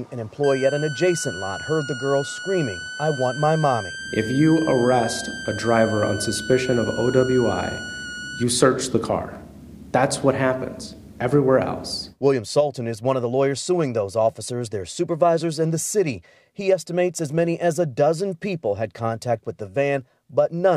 an employee at an adjacent lot heard the girl screaming, I want my mommy. If you arrest a driver on suspicion of OWI, you search the car. That's what happens everywhere else. William Sutton is one of the lawyers suing those officers, their supervisors, and the city. He estimates as many as a dozen people had contact with the van, but none